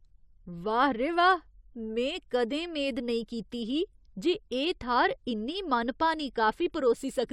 वाह् रे वाह्! में कदें मेद नेईं कीती ही जे एह् थाह्‌र इन्नी मनभानी काफी परोसी